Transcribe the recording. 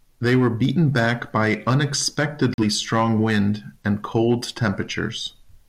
They were beaten back by unexpectedly strong wind and cold temperatures.